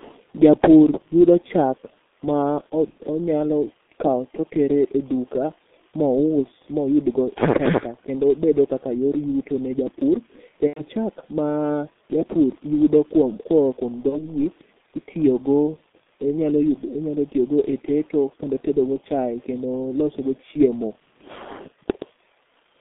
Japur yudo chak ma onyalo kawo totere e duka, mous moyudgo takata, kendo bedo kaka yor yuto ne jopiny. Kendo chak ma japur yudo kuom koa kuom dhogi, itiyogo. Inyalo tiyogo e teto, kendo tedogo chae, kendo losogo chiemo.